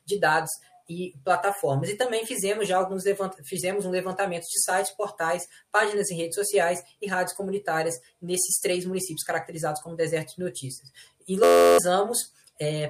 de dados e plataformas. E também fizemos já alguns fizemos um levantamento de sites, portais, páginas em redes sociais e rádios comunitárias nesses três municípios caracterizados como desertos de notícias. E localizamos é,